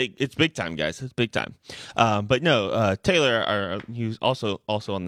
It's big time, guys. It's big time. Um, but no, uh, Taylor, our, he's also also on